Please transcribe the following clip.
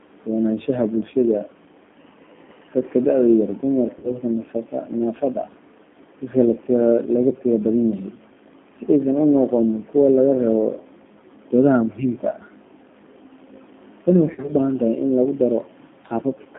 duwanaanshaha bulshada dadka da'da yar, dumarka, dadka naafada ah, iyo dadka laga tirada badan yahay si aysan u noqon kuwo laga reebo doodaha muhiimka ah. Tani waxay u baahan tahay in lagu daro qaabab